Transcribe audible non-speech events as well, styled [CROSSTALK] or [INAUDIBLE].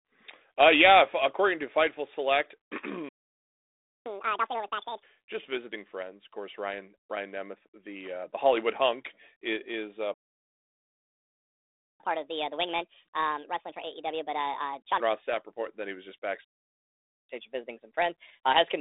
Uh, yeah, f- according to Fightful Select, [CLEARS THROAT] uh, Dolph Ziggler was backstage just visiting friends. Of course, Ryan Ryan Nemeth, the uh, the Hollywood hunk, is, is uh, part of the uh, the Wingmen um, wrestling for AEW. But uh, Sean Ross Sapp reported that he was just backstage visiting some friends. has